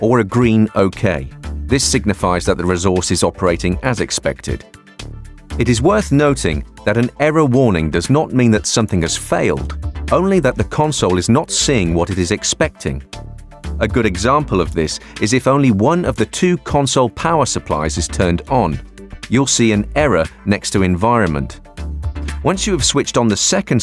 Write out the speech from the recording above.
or a green OK. This signifies that the resource is operating as expected. It is worth noting that an error warning does not mean that something has failed, only that the console is not seeing what it is expecting. A good example of this is if only one of the two console power supplies is turned on. You'll see an error next to environment. Once you have switched on the second